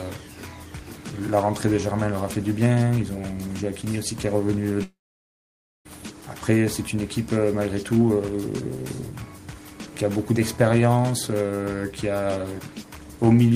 la rentrée de Germain leur a fait du bien. Ils ont Joaquini aussi qui est revenu Après, c'est une équipe malgré tout qui a beaucoup d'expérience, qui, a, au